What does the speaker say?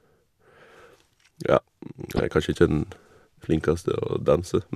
Ja, jeg er kanskje ikke den flinkeste å danse,